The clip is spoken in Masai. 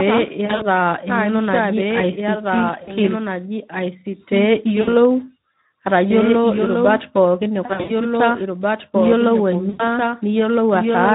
naa kishaa pee iyata eng'eno naji ICT skills ,pee iyiolou atayiolo irubat pookin ekompita, niyiolou ainua, niyiolou ataara,